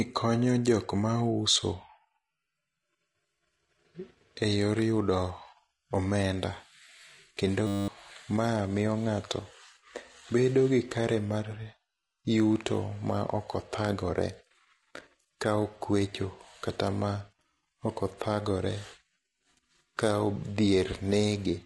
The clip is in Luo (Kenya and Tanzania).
konyo jok mauso, e yor yudo omenda. Kendo ma miyo ng'ato bedo gi kare mar yuto ma okothagore ka okwecho kata ma okothagore ka odhier nege.